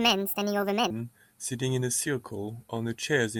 men standing over men sitting in a circle on chairs in